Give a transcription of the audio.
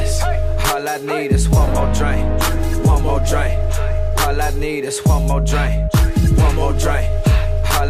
All I need is one more drink, one more drink. All I need is one more drink, one more drink. All